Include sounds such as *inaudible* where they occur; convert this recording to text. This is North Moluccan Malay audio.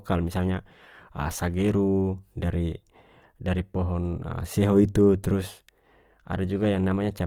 lokal misalnya *hesitation* sagero dari-dari pohon *hesitation* seho itu trus ada juga yang namanya